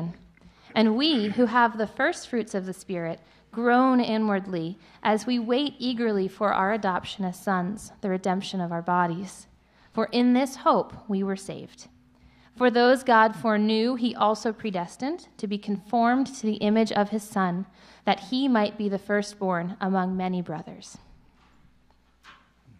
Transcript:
And we, who have the first fruits of the Spirit, groan inwardly as we wait eagerly for our adoption as sons, the redemption of our bodies. For in this hope we were saved. For those God foreknew, he also predestined to be conformed to the image of his Son, that he might be the firstborn among many brothers.